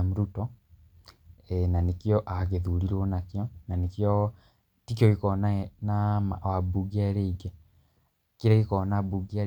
Ruto na nĩkĩo agĩthurirwo nakĩo na tikĩo gĩkoragwo na abunge arĩa aingĩ. Kĩrĩa gĩkoragwo na abunge